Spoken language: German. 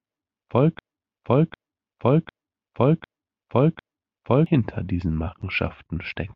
Folglich hinter diesen Machenschaften stecken.